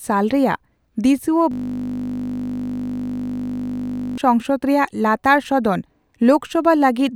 ᱥᱟᱞ ᱨᱮᱭᱟᱜ ᱫᱤᱥᱣᱟᱹ ᱥᱚᱝᱥᱚᱫ ᱨᱮᱭᱟᱜ ᱞᱟᱛᱟᱨ ᱥᱚᱫᱚᱱ ᱞᱳᱠᱥᱚᱵᱷᱟ ᱞᱟᱹᱜᱤᱫ